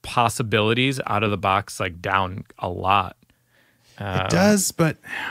possibilities out of the box like down a lot um, it does but